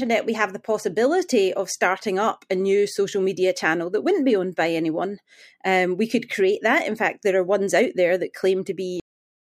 internet, we have the possibility of starting up a new social media channel that wouldn't be owned by anyone. Um, we could create that. In fact, there are ones out there that claim to be